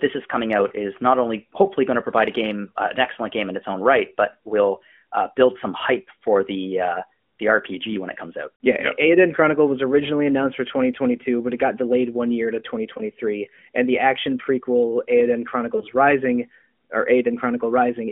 this is coming out is not only hopefully going to provide a game, uh, an excellent game in its own right, but will uh, build some hype for the uh, the RPG when it comes out. Yeah, yep. Eiyuden Chronicle was originally announced for 2022, but it got delayed one year to 2023. And the action prequel, Eiyuden Chronicles Rising, or Eiyuden Chronicle Rising,